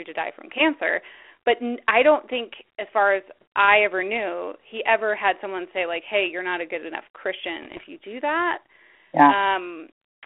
you to die from cancer. But I don't think, as far as I ever knew, he ever had someone say, like, hey, you're not a good enough Christian if you do that. Yeah. Um,